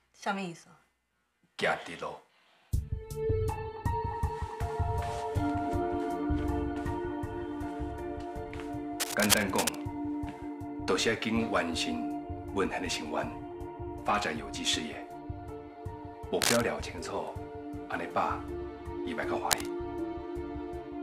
什么意思？家地路，简单讲，就是要跟完成闽南的成愿，发展有机事业，目标了清楚，安尼办，一百个怀疑。